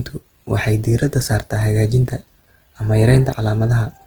waxay diiradda saartaa hagaajinta ama yaraynta calaamadaha